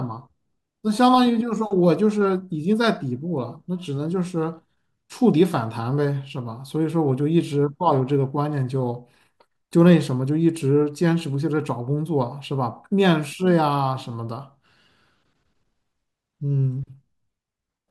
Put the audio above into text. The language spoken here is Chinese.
吗？那相当于就是说我就是已经在底部了，那只能就是触底反弹呗，是吧？所以说我就一直抱有这个观念就，就那什么，就一直坚持不懈的找工作，是吧？面试呀什么的，嗯，